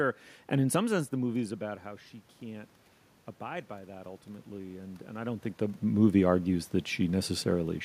And in some sense, the movie is about how she can't abide by that ultimately. And and I don't think the movie argues that she necessarily sh-